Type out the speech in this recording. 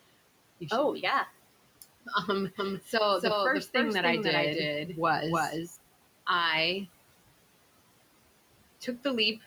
You oh, be. yeah. Um, so the first thing that I did was I took the leap